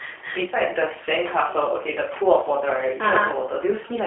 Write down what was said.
beside the sandcastle okay the pool of water right beside the pool of water do you see like